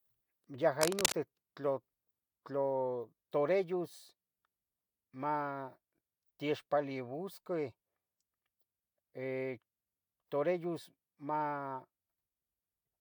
inon toreyos techpolouisqueh toreyos